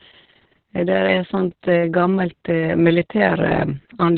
Der er sånt gammelt militæranlegg.